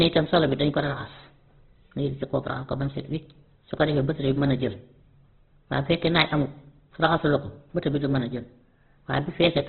gi ba mu set wecc mbaa nga jël seet nga daggee ko sa we, boo ko jëlee sa kawar nga wat ko ba mu set, nga jël kawar ga